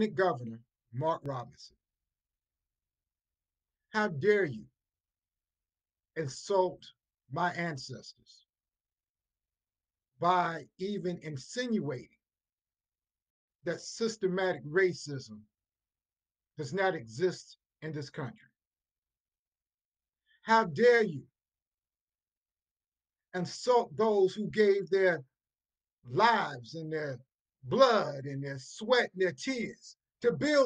Governor Mark Robinson. How dare you insult my ancestors by even insinuating that systematic racism does not exist in this country? How dare you and sought those who gave their lives and their blood and their sweat and their tears to build